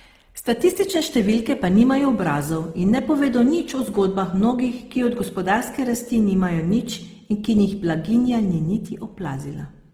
Statistične številke pa nimajo obrazov in ne povedo nič o zgodbah mnogih, ki od gospodarske rasti nimajo nič in ki jih blaginja ni niti oplazila.